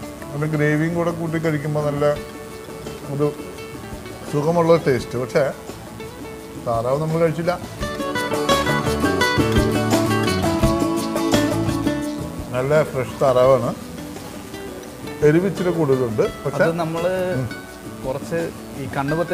അതിൻ്റെ ഗ്രേവിയും കൂടെ കൂട്ടി കഴിക്കുമ്പോൾ നല്ല ഒരു സുഖമുള്ള ടേസ്റ്റ് പക്ഷേ താറാവ് നമ്മൾ കഴിച്ചില്ല നല്ല ഫ്രഷ് താറാവാണ് എരിവിച്ചിരി കൂടുതലുണ്ട് പക്ഷേ നമ്മൾ കുറച്ച് ഈ കണ്ണുപത്തിരിക്ക്